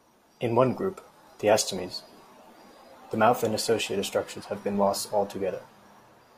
In one group, the astomes, the mouth and associated structures have been lost altogether.